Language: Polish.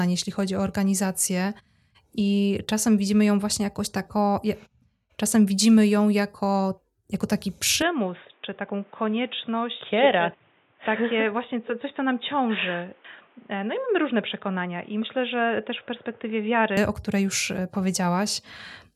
jeśli chodzi o organizację, i czasem widzimy ją właśnie jakoś tako, czasem widzimy ją jako, jako taki przymus, czy taką konieczność. Kierat. Takie właśnie co, coś, co nam ciąży. E, no i mamy różne przekonania, i myślę, że też w perspektywie wiary, o której już e, powiedziałaś,